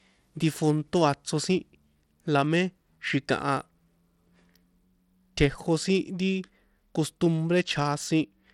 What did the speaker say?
difunto a ichro sin la mé xi̱kaha tjejo sin ri costumbre chjasin